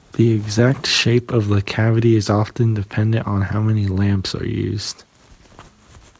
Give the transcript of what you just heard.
The exact shape of the cavity is often dependent on how many lamps are used.